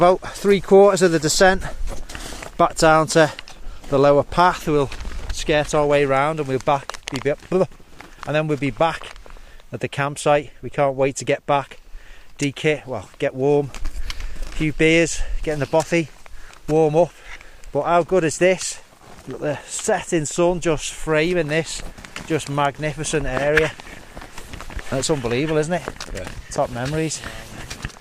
about three quarters of the descent back down to the lower path. We'll skirt our way round and we'll back and then we'll be back at the campsite. We can't wait to get back, de-kit, well, get warm, a few beers, get in the bothy, warm up. But how good is this? Look, the setting sun just framing this just magnificent area. That's unbelievable, isn't it? Yeah. Top memories.